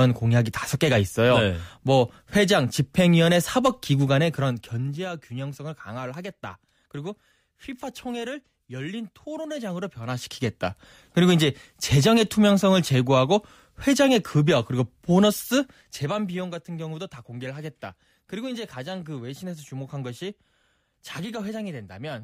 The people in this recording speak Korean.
공약이 다섯 개가 있어요. 네. 뭐 회장, 집행위원회, 사법 기구 간의 그런 견제와 균형성을 강화를 하겠다. 그리고 피파 총회를 열린 토론회장으로 변화시키겠다. 그리고 이제 재정의 투명성을 제고하고 회장의 급여 그리고 보너스 재반 비용 같은 경우도 다 공개를 하겠다. 그리고 이제 가장 그 외신에서 주목한 것이 자기가 회장이 된다면, 그러니까